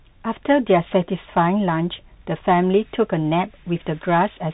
after their satisfying lunch the family took a nap with the grass as